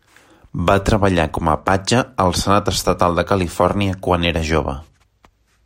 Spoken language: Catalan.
Va treballar com a patge al Senat Estatal de Califòrnia quan era jove.